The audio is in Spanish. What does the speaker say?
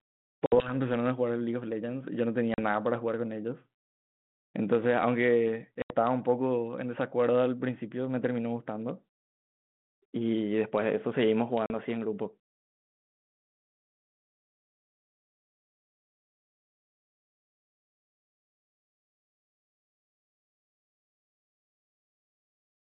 empezaron a jugar el League of Legends, y yo no tenía nada para jugar con ellos, entonces aunque estaba un poco en desacuerdo al principio, me terminó gustando. Y después de eso seguimos jugando así en grupo.